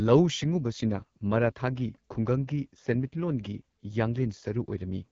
ꯂꯧꯎ ꯁꯤꯡꯎꯕꯁꯤꯅ ꯃꯔꯥꯊꯥꯒꯤ ꯈꯨꯡꯒꯪꯒꯤ ꯁꯦꯟꯃꯤꯠꯂꯣꯟꯒꯤ ꯌꯥꯡꯂꯦꯟ ꯁꯔꯨ ꯑꯣꯏꯔꯝꯃꯤ꯫